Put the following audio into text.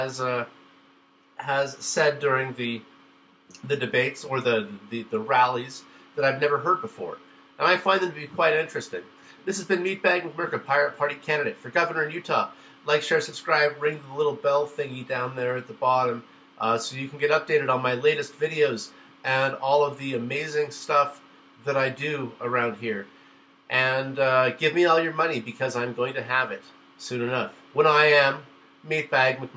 has uh, has said during the the debates or the, the, the rallies that I've never heard before, and I find them to be quite interesting. This has been Meatbag McMurka, Pirate Party candidate for governor in Utah. Like, share, subscribe, ring the little bell thingy down there at the bottom uh, so you can get updated on my latest videos and all of the amazing stuff that I do around here and uh, give me all your money because I'm going to have it soon enough when I am Meatbag